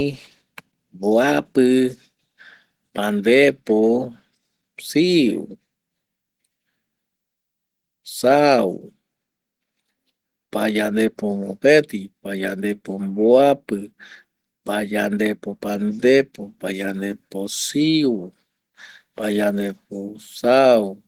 mbuapi, pandepo, siu, sau, payandepo mopeti, payandepo mbuapi, payandepo pandepo, payandepo siu, payandepo siu,